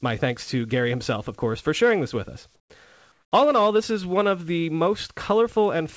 My thanks to Gary himself, of course, for sharing this with us. All in all, this is one of the most colorful and